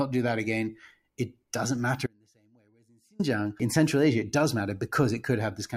not do that again doesn't matter Xinjiang, in Central Asia, it does matter because it could have this kind